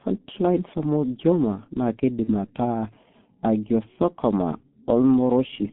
infantile hemangioma na kindim ataa angiosarcoma olmorioshi